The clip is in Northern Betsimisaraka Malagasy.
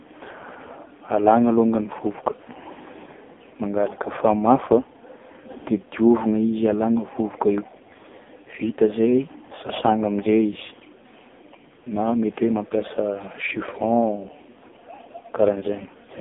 Alagna alongany ny vovoka. Mangalaka famafa, dia diovina izy, alagna vovoka io. Vita zay, sasagna amin'izay izy, na mety hoe mampiasa siphon, karan'zagny.